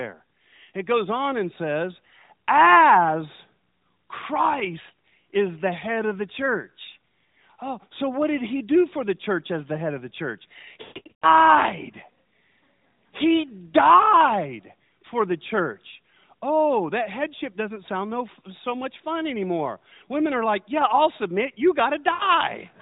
there. It goes on and says as Christ is the head of the church. Oh, so what did he do for the church as the head of the church? He died. He died for the church. Oh, that headship doesn't sound no, so much fun anymore. Women are like, yeah, I'll submit. You got to die.